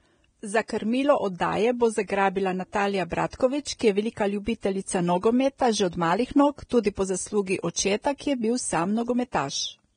Za krmilo oddaje bo zagrabila Natalija Bratkovič, ki je velika ljubiteljica nogometa že od malih nog, tudi po zaslugi očeta, ki je bil sam nogometaš.